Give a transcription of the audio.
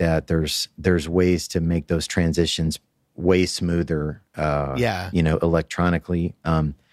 that there's there's ways to make those transitions way smoother uh, yeah you know electronically um,